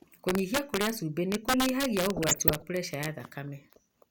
Kũnyihia kũrĩa cumbĩ nĩkũnyihagia ũgwati wa puresha ya thakame.